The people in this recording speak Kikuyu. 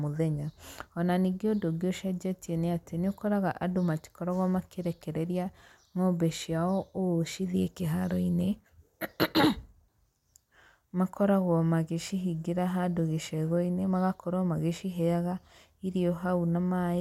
mũthenya. Ona ningĩ ũndũ ũngĩ ũcenjetie nĩ atĩ, nĩũkoraga andũ matikoragwo makĩrekereria ng'ombe ciao ũũ cithiĩ kĩharo-inĩ makoragwo maĩcihingĩra handũ gĩcegũ-inĩ, magakorwo magĩciheaga irio hau na maĩ,